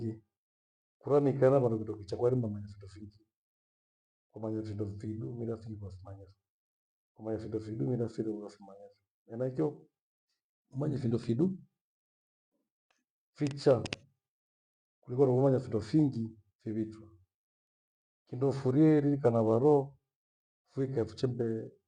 kuramiikae na vandu kindo kichaa kwa iirima imanya findo vingi. Komanya findo vidogo ila visimanyase, komanye findo vidogo ila vifimanyase. Henaikio umanye findo fido vicha kuliko kumanya findo fingi fivichwa. Kindo nifurie nikae na vandu fuikae vichimke